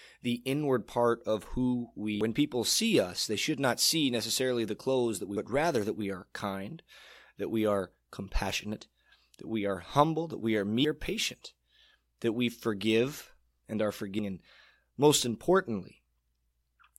the inward part of who we When people see us, they should not see necessarily the clothes that we but rather that we are kind, that we are compassionate, that we are humble, that we are meek, are patient, that we forgive and are forgiving, and most importantly,